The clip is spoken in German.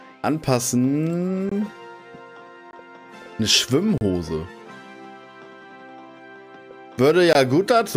Anpassen. Eine Schwimmhose. Würde ja gut dazu